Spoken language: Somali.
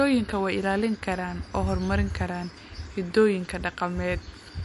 bulshooyinku way ilaalin karaan oo horumarin karaan hidahooda dhaqameed.